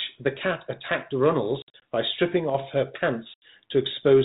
The Kat attacked Runnels by stripping off her pants to expose